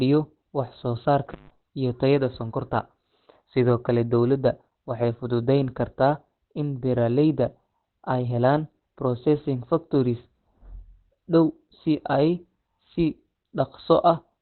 kordhiyo wax-soo-saarka iyo tayada sonkorta. Sidoo kale, dowladda waxay fudude yn kartaa in beeraleyda ay helaan processing factories dhow si ay si dhakhso ah